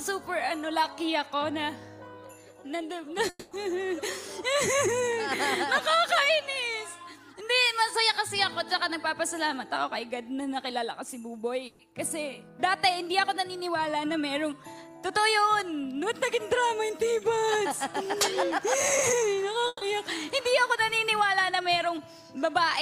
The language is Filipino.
super ano, lucky ako na Nandam na. Nakakainis! Hindi, masaya kasi ako. Tsaka nagpapasalamat ako kay God na nakilala ko si Buboy. Kasi dati hindi ako naniniwala na merong Totoo yun! Noot naging drama yung T-Bots! Nakakayak. Hindi ako naniniwala na meron babae